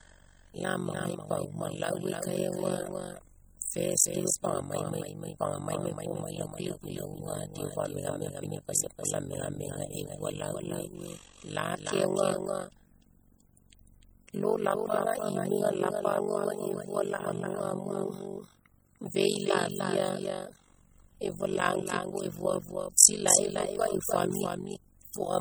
Lau amagai pauma lauekai efua auga, first deo epagamaimai puo amai alao kai leu pinauga auga deo fa megamegapenia paisa puo lamegamega efua laue, lake auga lo'o lapaga imega lapaguaua efua la'amuamu fei lafia efua, efua lagukipo tsi laefauka efua, e'u famili tai foama